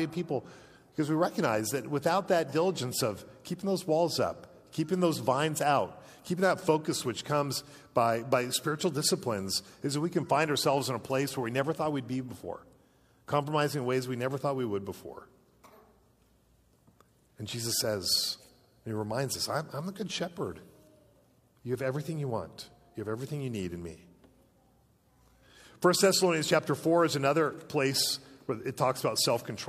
of people, because we recognize that without that diligence of keeping those walls up, keeping those vines out, keeping that focus which comes by, by spiritual disciplines, is that we can find ourselves in a place where we never thought we'd be before, compromising ways we never thought we would before. And Jesus says, and he reminds us, I'm, I'm the good shepherd. You have everything you want. You have everything you need in me. 1 Thessalonians chapter 4 is another place where it talks about self control.